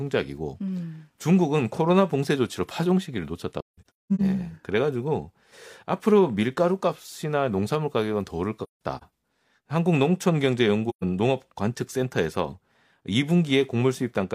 흉작이고 음. 중국은 코로나 봉쇄 조치로 파종 시기를 놓쳤다고 합니다. 음. 예. 그래가지고 앞으로 밀가루 값이나 농산물 가격은 더 오를 것 같다. 한국농촌경제연구원 농업관측센터에서 2분기에 곡물 수입 단가가